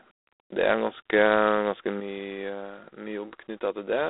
Det er en ganske ganske mye mye jobb knytta til det.